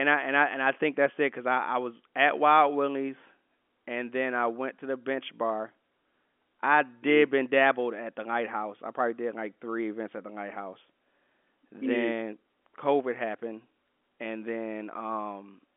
and I and I and I think that's it because I, I was at Wild Willie's, and then I went to the Bench Bar. I did been dabbled at the Lighthouse. I probably did like three events at the Lighthouse. Then yeah. COVID happened, and then um,